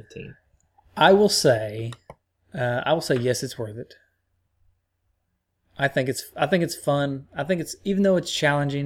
fifteen. I will say, uh, I will say yes, it's worth it. I think it's I think it's fun. I think it's even though it's challenging